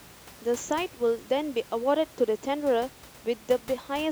the site will then be awarded to the tenderer with the be highest